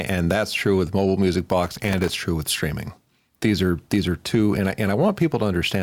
and that's true with mobile music box and it's true with streaming these are these are two and I, and I want people to understand